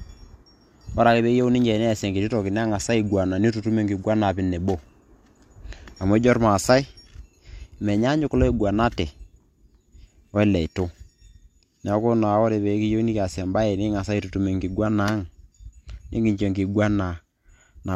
Ore ake peyieu ninche neas enkiti toki, neng'as aiguana nitutum enkiguana apik ewei nebo. Amu ejo irmaasai, menyaanyuk iloiguanate oleitu. Neeku naa ore pekiyieu nikias ebae, niking'asa aitutum enkiguana ang',nikincho enkiguana